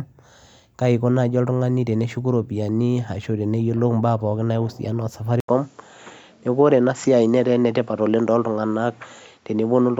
kaaji iko oltunganii tends teneshuku iropiyianii neekuu oree enaa siai neetaa ene tipat oleng too ilntunganak teniteng